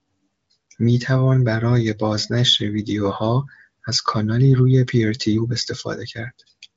میتوان برای بازنشر ویدیو ها از کانالی روی پیرتیوب استفاده کرد